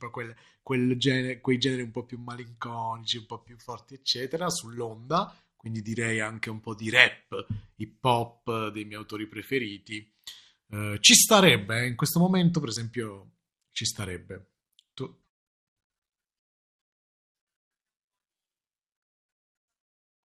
po' quel, quel genere, quei generi un po' più malinconici, un po' più forti, eccetera, sull'onda, quindi direi anche un po' di rap hip hop dei miei autori preferiti. Eh, ci starebbe, eh, in questo momento, per esempio, ci starebbe. Tu-